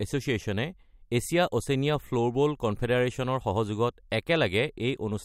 এছ’চিয়েশ্যনে Asia Oceania floorball কনফেডাৰেচনৰ সহযোগত একেলগে এই